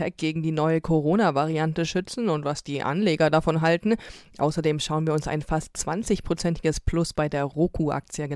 gegen die neue Corona-Variante schützen und was die Anleger davon halten. Außerdem schauen wir uns ein fast 20-prozentiges Plus bei der Roku-Aktie